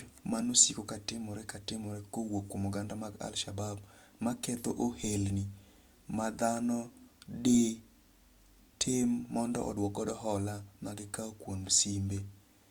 mane osiko katimore katimore kowuok kuom oganda mag Al Shabab maketho ohelni madhano ditim mondo oduok godo hola magikaw kuom simbe.